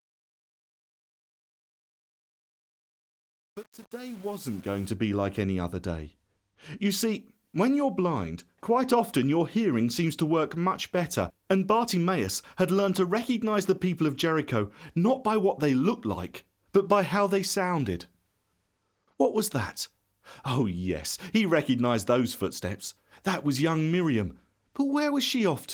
sun, and there he waited. But today wasn't going to be like any other day. You see, when you're blind, quite often your hearing seems to work much better, and Bartimaeus had learned to recognize the people of Jericho not by what they looked like, but by how they sounded. What was that? Oh, yes, he recognised those footsteps. That was young Miriam. But where was she off